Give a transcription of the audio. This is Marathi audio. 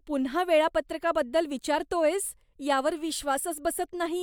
पुन्हा वेळापत्रकाबद्दल विचारतोयस यावर विश्वासच बसत नाहीये